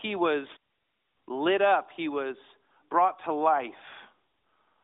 he was lit up. He was brought to life.